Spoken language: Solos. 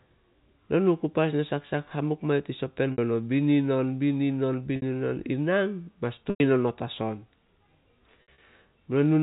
No nu ku panas no saksak, hamuk mae youh tin sopen beno binin on, binin on- binin on. In nang, mas toi nonot as on. No nu